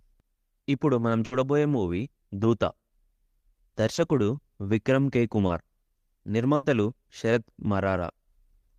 ఇప్పుడు మనం చూడబోయే మూవీ దూత దర్శకుడు విక్రమ్ కే కుమార్ నిర్మాతలు శరత్ మరారా